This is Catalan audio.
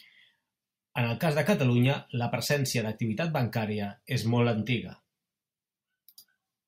En el cas de Catalunya, la presència d'activitat bancària és molt antiga.